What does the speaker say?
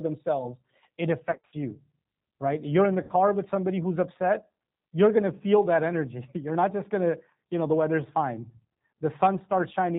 themselves it affects you right you're in the car with somebody who's upset you're going to feel that energy you're not just going to you know the weather's fine the sun starts shining